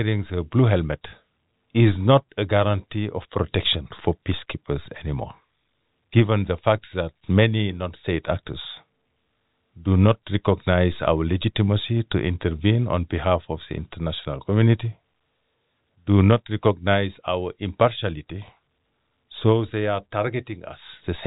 the blue helmet is not a guarantee of protection for peacekeepers anymore given the fact that many non-state actors do not recognize our legitimacy to intervene on behalf of the international community, do not recognize our impartiality, so they are targeting us the